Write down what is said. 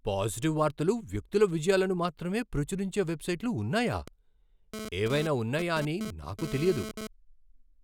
Positive వార్తలు, వ్యక్తుల విజయాలను మాత్రమే ప్రచురించే వెబ్సైట్లు ఉన్నాయా? ఏవైనా ఉన్నాయా అని నాకు తెలియదు.